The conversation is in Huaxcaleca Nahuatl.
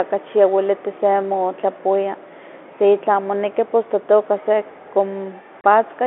kachi weliti semotlapowia, si itlah moneki pues totoka sekonpatzka